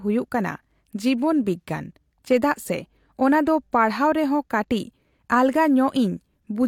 ᱦᱩᱭᱩᱜ ᱠᱟᱱᱟ ᱡᱤᱵᱚᱱ ᱵᱤᱜᱽᱜᱟᱱ, ᱪᱮᱫᱟᱜ ᱥᱮ ᱚᱱᱟ ᱫᱚ ᱯᱟᱲᱦᱟᱣ ᱨᱮᱦᱚ ᱠᱟᱴᱤᱪ ᱟᱞᱜᱟ ᱧᱚᱜ ᱤᱧ